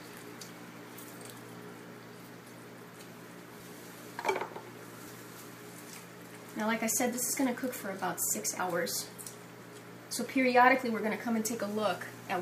Now like I said, this is going to cook for about six hours. So periodically we're going to come and take a look at